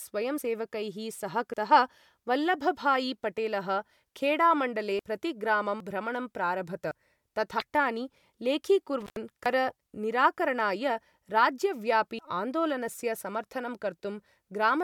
स्वयंसेवकैः सहकृतः वल्लभभायी पटेलः, खेडा मण्डले प्रतिग्रामं भ्रमणं प्रारभत, तथा कष्टानि लेखीकुर्वन् कर निराकरणाय राज्यव्यापि आन्दोलनस्य समर्थनं कर्तुं